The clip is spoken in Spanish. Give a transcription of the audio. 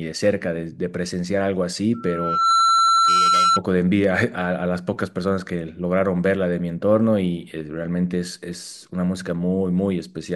de cerca de, de presenciar algo así, pero sí, da un poco de envidia a, a las pocas personas que lograron verla de mi entorno y eh, realmente es, es una música muy, muy especial,